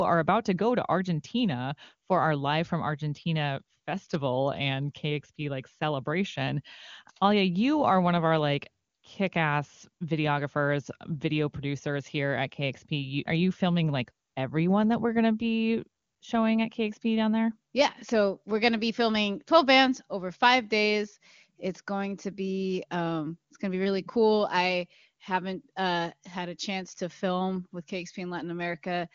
are about to go to Argentina for our Live from Argentina festival and KEXP like celebration. Alia, you are one of our like kick ass videographers, video producers here at KEXP. You, are you filming like everyone that we're going to be showing at KEXP down there? Yeah. So we're going to be filming 12 bands over five days. It's going to be um, it's going to be really cool. I haven't uh, had a chance to film with KEXP in Latin America